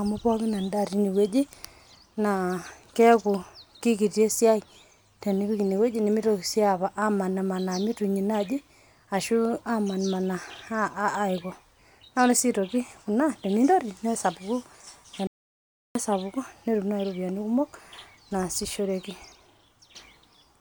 epookin endaa teineweji naa keaku kekiti esiaai tenipik eneweji nemeitoki sii aapo amanaa manaa netum enaaaji ore sii aitoki ana teniintaru nesapuku